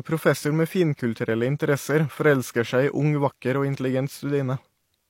professor med finkulturelle interesser forelsker seg i ung vakker og intelligent studine.